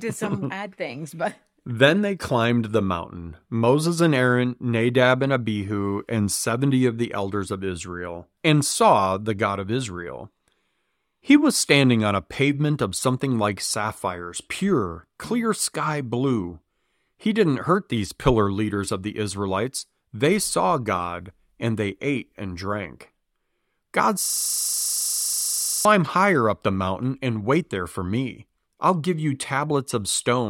into some odd things. But then they climbed the mountain, Moses and Aaron, Nadab and Abihu, and seventy of the elders of Israel, and saw the God of Israel. He was standing on a pavement of something like sapphires, pure, clear sky blue. He didn't hurt these pillar leaders of the Israelites. They saw God, and they ate and drank. God said Climb higher up the mountain and wait there for me. I'll give you tablets of stone